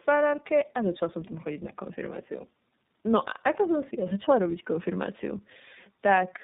farárke a začala som tam chodiť na konfirmáciu. No a ako som si ja začala robiť konfirmáciu, tak